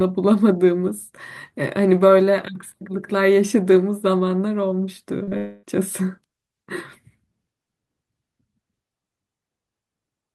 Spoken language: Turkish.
bulamadığımız e, Hani böyle sıkıntılar yaşadığımız zamanlar olmuştu açıkçası.